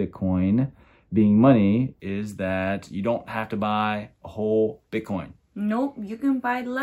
Bitcoin being money is that you don't have to buy a whole Bitcoin. Nope, you can buy less